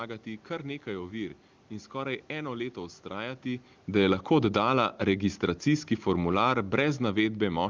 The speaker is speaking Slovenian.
premagati kar nekaj ovir in skoraj eno leto vztrajati, da je lahko oddala registracijski formular brez navedbe